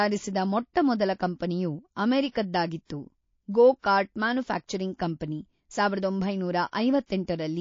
ತಯಾರಿಸಿದ ಮೊಟ್ಟ ಮೊದಲ ಕಂಪನಿಯು ಅಮೆರಿಕದ್ದಾಗಿತ್ತು ಗೋ ಕಾರ್ಟ್ ಮ್ಯಾನುಫ್ಯಾಕ್ಚರಿಂಗ್ ಕಂಪನಿ ೧೯೫೮ ರಲ್ಲಿ